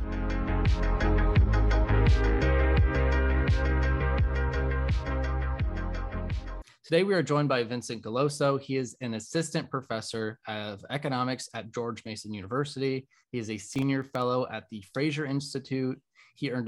Today, we are joined by Vincent Geloso. He is an assistant professor of economics at George Mason University. He is a senior fellow at the Fraser Institute. He earned